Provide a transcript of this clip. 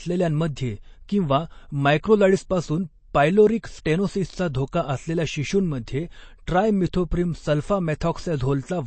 असलेल्यांमध्ये किंवा मॅक्रोलाइड्सपासून पायलोरिक स्टेनोसिसचा धोका असलेल्या शिशुंमध्ये ट्रायमिथोप्रिम सल्फामेथॉक्सॅझोलचा